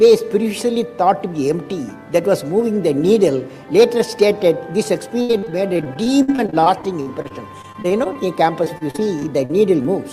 space previously thought to be empty that was moving the needle later stated this experience made a deep and lasting impression you know in compass if you see the needle moves